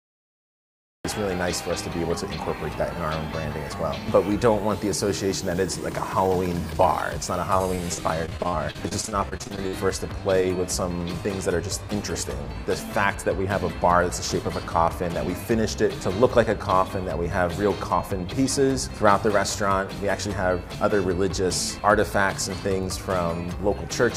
was really nice for us to be able to incorporate that in our own branding as well. But we don't want the association that it's like a Halloween bar. It's not a Halloween-inspired bar. It's just an opportunity for us to play with some things that are just interesting. The fact that we have a bar that's the shape of a coffin, that we finished it to look like a coffin, that we have real coffin pieces throughout the restaurant. We actually have other religious artifacts and things from local